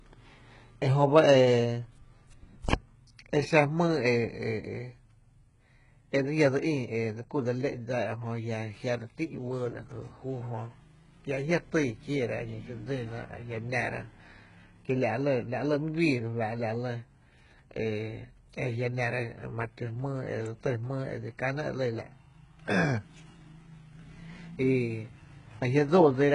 ejöba e e e xa jmýy e e e dse llá dse ín e dse kú’n dse lé’n dsa jö jia’ re ti’ wɇɇ la jy júu jö ki ajia’ re tíi kiééra a jia’ xi dsína a jia’ nera ki la’ lɇ my güii re fáá’ra la’ lɇ e ajia’ nera mare tý jmýy e ti kána e lɇ la’ i a jia’ dsoo dsira